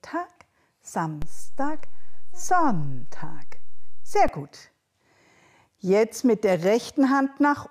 Samstag, Sonntag. Sehr gut. Jetzt mit der rechten Hand nach